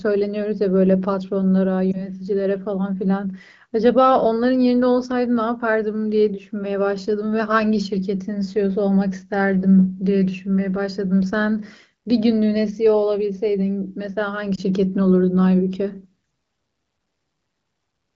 söyleniyoruz ya böyle patronlara, yöneticilere falan filan. Acaba onların yerinde olsaydım ne yapardım diye düşünmeye başladım ve hangi şirketin CEO'su olmak isterdim diye düşünmeye başladım. Sen bir günlüğüne CEO olabilseydin mesela hangi şirketin olurdun Aybüke?